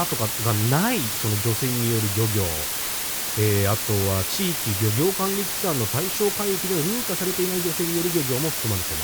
とかがないその漁船による漁業、えー、あとは地域漁業管理機関の対象海域での認可されていない漁船による漁業も含まれて